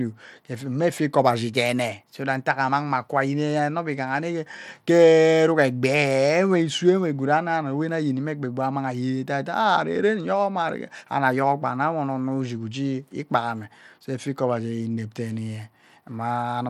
mma efia ikobashi dene. So that ntak ammang me ukwu ayen ano be igaha nne ke erug egbi ewee, iswuwe gwup ani te anowen ayani, mme gba egbi we amang gba ayem ehee areren nyoghogo ma weh ani yoghoor onono ushig ujie ikpaga me efia ikobashi inep tene mma